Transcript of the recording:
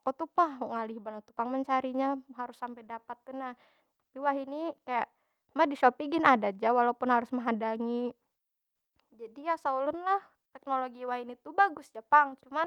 tu ngalih banar tu pang mencarinya. Harus sampai dapat tu nah. Tapi wahini, ma di shopee gin ada ja walaupun harus mehadangi. Jadi asa ulun lah, teknologi wahini tu bagus ja pang. Cuman,